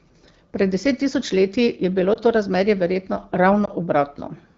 Pred deset tisoč leti je bilo to razmerje verjetno ravno obratno.